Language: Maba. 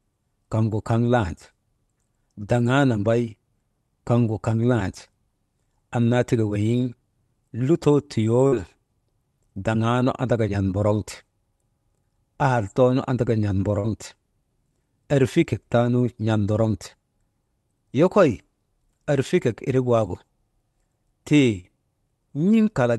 kaŋgu kaŋ landi, daŋaa nambay kaŋgu kaŋ landi, annna tika weyiŋ lutoo tiyoonu daŋaanu andaka n̰at mboroŋte, ahal toonu andaka n̰at mboroŋte, erfikek taanu n̰at doroŋte, yokoy erfikek irik waagu tii, n̰iŋ kalagin